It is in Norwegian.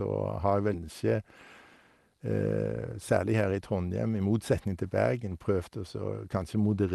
har jeg vel kanskje, særlig her i Trondhjem, i motsetning til Bergen, prøvd å så kanskje moderere